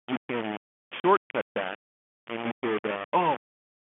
you can shortcut that and you could uh, oh